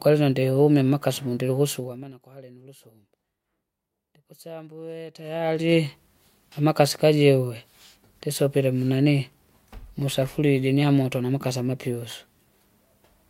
nokwanza ndihume mmakasi mundilikusuka maana kwale nulusumbu. Ndikusambue tayari, amakasi kiajiwe, ndisopile munanii, musafuria ijinymoto namukasa amapyusu.